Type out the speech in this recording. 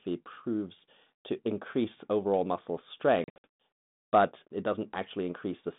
proves to increase overall muscle strength, but it doesn't actually increase the